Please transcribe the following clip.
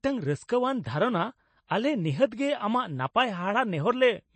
ᱢᱤᱫᱴᱟᱝ ᱨᱟᱹᱥᱠᱟᱹᱣᱟᱱ ᱫᱷᱟᱨᱚᱱᱟ ! ᱟᱞᱮ ᱱᱤᱦᱟᱹᱛ ᱜᱮ ᱟᱢᱟᱜ ᱱᱟᱯᱟᱭ ᱦᱟᱦᱟᱲᱟ ᱱᱮᱦᱚᱨ ᱞᱮ